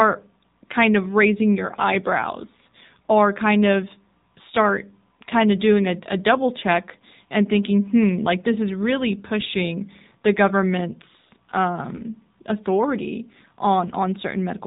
start kind of raising your eyebrows or kind of start kind of doing a, a double check and thinking, hmm, like this is really pushing the government's um, authority on on certain medical